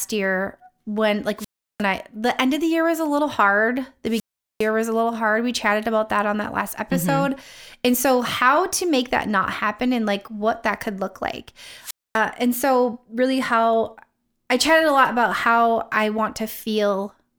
year when like I the end of the year was a little hard, the was a little hard. We chatted about that on that last mm-hmm. episode. Mm-hmm. And so how to make that not happen and like what that could look like. Uh and so really how I chatted a lot about how I want to feel